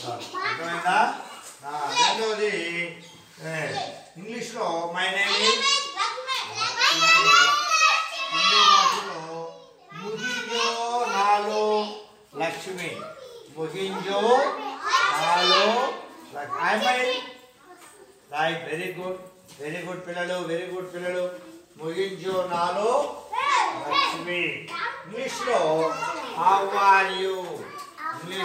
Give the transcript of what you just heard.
అర్థమైందా రెండవది ఇంగ్లీష్లో మై నేమ్ హిందూ భాషలో ముగింజో నాలో లక్ష్మి ముగింజో నాలో ఐ మై right very good very good పిల్లలు వెరీ గుడ్ పిల్లలు ముగింజో నాలో లక్ష్మి ఇంగ్లీష్లో How are you? English